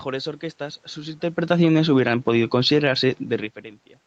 mejores orquestas sus interpretaciones hubieran podido considerarse de referencia.